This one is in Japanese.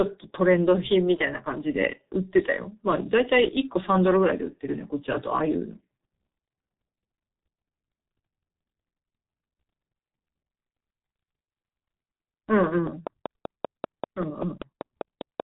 ょっとトレンド品みたいな感じで売ってたよ。まあだいたい1個3ドルぐらいで売ってるね、こっちだと、ああいうの。うんうん。うんうん